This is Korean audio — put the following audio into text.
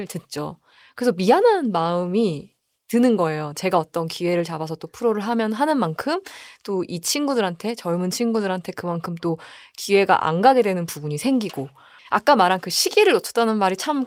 듣죠. 그래서 미안한 마음이 드는 거예요. 제가 어떤 기회를 잡아서 또 프로를 하면 하는 만큼 또 이 친구들한테 젊은 친구들한테 그만큼 또 기회가 안 가게 되는 부분이 생기고 아까 말한 그 시기를 놓쳤다는 말이 참